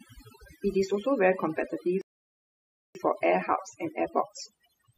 it is also very competitive for air hubs and airports